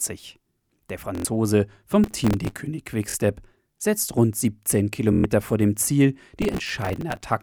Der Franzose vom Team De König Quickstep setzt rund 17 Kilometer vor dem Ziel die entscheidende Attacke